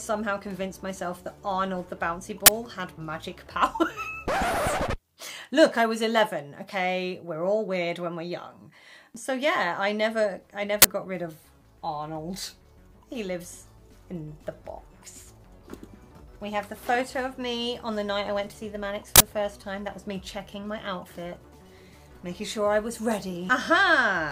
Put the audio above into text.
somehow convinced myself that Arnold the Bouncy Ball had magic powers. Look, I was 11, okay? We're all weird when we're young. So yeah, I never I never got rid of Arnold. He lives in the box. We have the photo of me on the night I went to see the Manics for the first time. That was me checking my outfit, making sure I was ready. Aha!